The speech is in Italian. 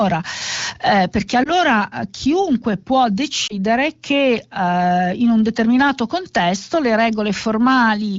eh, perché allora eh, chiunque può decidere che eh, in un determinato contesto le regole formali